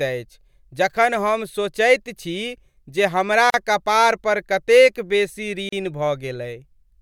अछि जखन हम सोचैत छी जे हमरा कपार पर कतेक बेसी ऋण भऽ गेलय